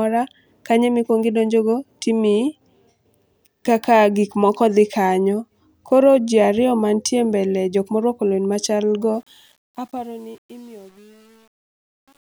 kanyo emi kuong idonjo go timiyi kaka gik moko dhi kanyo . Koro jii ariyo mantie mbele jok morwako lewni machal go aparo ni imiyo gi inyiso